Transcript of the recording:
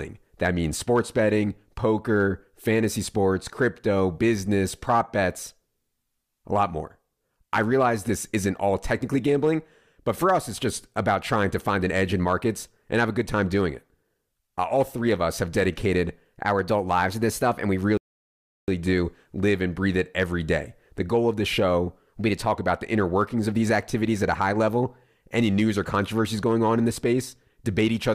That means sports betting, poker, fantasy sports, crypto, business, prop bets, a lot more. I realize this isn't all technically gambling, but for us, it's just about trying to find an edge in markets and have a good time doing it. Uh, all three of us have dedicated our adult lives to this stuff, and we really do live and breathe it every day. The goal of the show will be to talk about the inner workings of these activities at a high level, any news or controversies going on in the space, debate each other